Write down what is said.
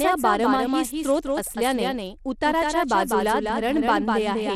पाण्याचा बारमाही स्त्रोत असल्याने उताराच्या बाजूला धरण बांधले